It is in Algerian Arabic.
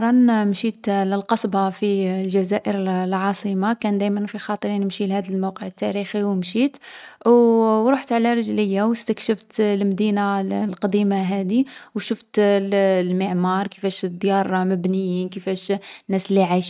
مشيت للقصبة في الجزائر الـ العاصمة. كان دايما في خاطري نمشيلها لهاذ الموقع التاريخي و مشيت. و و ورحت على رجليا و استكشفت المدينة الـ القديمة هاذي و شفت الـ المعمار كيفاش ديار مبنيين، كيفاش ناس لي عايشين